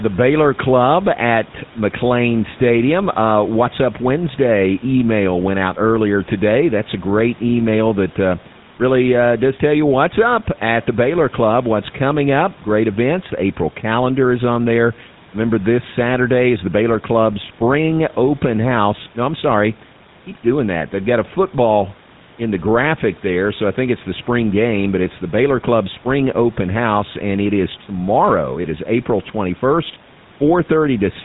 the Baylor Club at McLane Stadium. Uh, What's Up Wednesday email went out earlier today. That's a great email that uh, really uh, does tell you what's up at the Baylor Club, what's coming up, great events. The April calendar is on there. Remember, this Saturday is the Baylor Club Spring Open House. No, I'm sorry. keep doing that. They've got a football in the graphic there. So I think it's the spring game, but it's the Baylor Club Spring Open House, and it is tomorrow. It is April 21st, 4:30 to